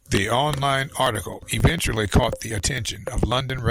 The online article eventually caught the attention of London